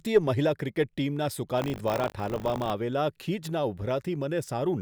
મહિલા ક્રિકેટ ટીમના સુકાની દ્વારા ઠાલવવામાં આવેલા ખીજના ઉભરાથી મને સારું